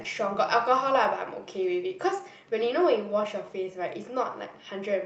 strong got alcohol lah but I'm okay with it cause when really you know when you wash your face [right] it's not like hundred